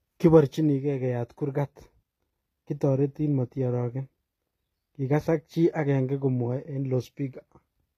"Kiborchinige keyat kurgat, kitoretin motiorogen," kikasak chi agenge komwoe eng lospika.